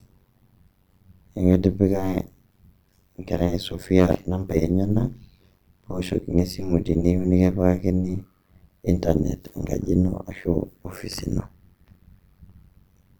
naa ketipika enkerai naji Sophia nambai enyenak pee ewoshokini esimu teneyieu nekipikakini internet enkaji ino ashu office ino.